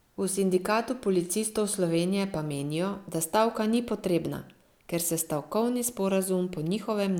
V Sindikatu policistov Slovenije pa menijo, da stavka ni potrebna, ker se stavkovni sporazum po njihovem